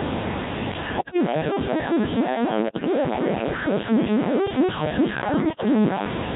Ein weiteres markantes Merkmal war die sehr hohe Heckflosse mit dem großen tropfenförmigen Zylinder.